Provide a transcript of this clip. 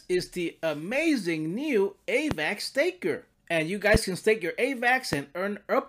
is the amazing new AVAX staker. And you guys can stake your AVAX and earn up